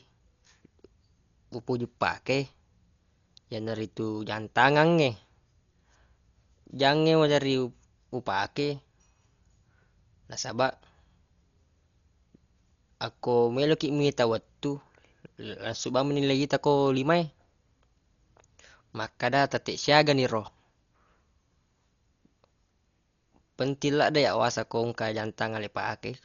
upoji pakei yanaritu jang tangangnge jangnge maderri upake nasabaq akko meloq kiq mita wettu la- langsung bawammi le yita ko lima e makkada tetteq siaga ni ro penting laddeq iyyaq waseng ko engka jang tangang le pake